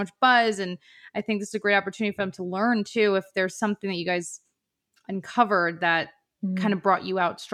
much buzz and i think this is a great opportunity for them to learn too if there's something that you guys uncovered that mm-hmm. kind of brought you out